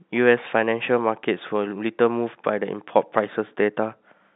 U S financial markets were little moved by the import prices data